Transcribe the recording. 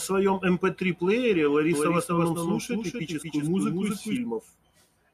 своём МП-три-плеере Лариса в основном слушает эпическую музыку из фильмов.